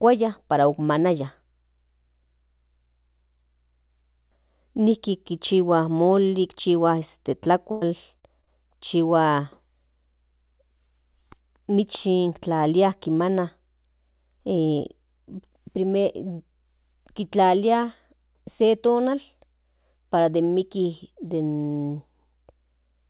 okuaya para onmamaya nijki kichihua moli chihua tlakual chihua michin tlalia kimana primero titlalia se tonal para den miki